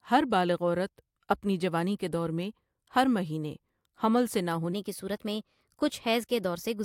ہر بالغ عورت اپنی جوانی کے دور میں ہر مہینے حمل سے نہ ہونے کی صورت میں کچھ حیض کے دور سے